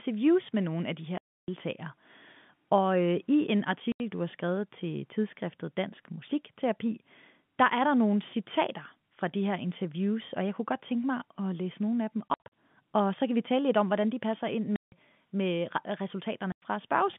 interviews med nogle af de her deltagere. Og øh, i en artikel, du har skrevet til tidsskriftet Dansk Musikterapi, der er der nogle citater fra de her interviews, og jeg kunne godt tænke mig at læse nogle af dem op. Og så kan vi tale lidt om, hvordan de passer ind med, med resultaterne fra